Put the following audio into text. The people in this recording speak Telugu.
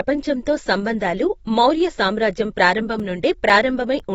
ప్రపంచంతో సంబంధాలు మౌర్య సామ్రాజ్యం ప్రారంభం నుండే ప్రారంభమై